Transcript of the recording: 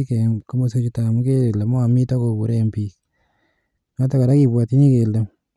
eng komoswechuton amun ikere ile mami oletakoburen piik, notok kora kibwotyini kele